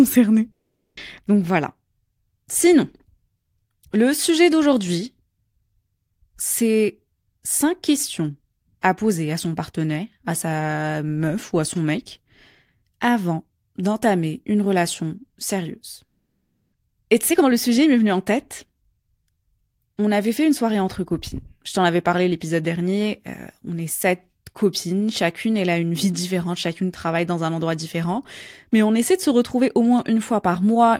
concernée. Donc voilà. Sinon, le sujet d'aujourd'hui, c'est cinq questions à poser à son partenaire, à sa meuf ou à son mec, avant d'entamer une relation sérieuse. Et tu sais comment le sujet m'est venu en tête On avait fait une soirée entre copines. Je t'en avais parlé l'épisode dernier, euh, on est sept copines, chacune elle a une vie différente, chacune travaille dans un endroit différent, mais on essaie de se retrouver au moins une fois par mois,